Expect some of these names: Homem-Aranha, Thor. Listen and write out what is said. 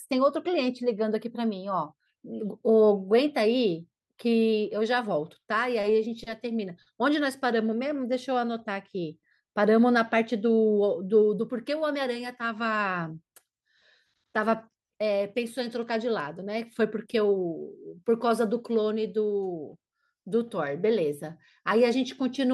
tem outro cliente ligando aqui para mim, ó. O, aguenta aí que eu já volto, tá? E aí a gente já termina. Onde nós paramos mesmo? Deixa eu anotar aqui. Paramos na parte do, do, do porquê o Homem-Aranha tava, tava, é, pensou em trocar de lado, né? Foi porque o, por causa do clone do, do Thor, beleza. Aí a gente continua